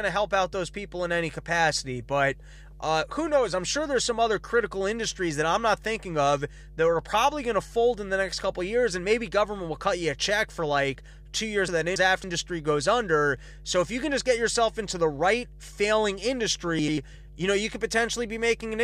to help out those people in any capacity but uh, who knows? I'm sure there's some other critical industries that I'm not thinking of that are probably going to fold in the next couple years, and maybe government will cut you a check for like two years after that industry goes under. So if you can just get yourself into the right failing industry, you know, you could potentially be making an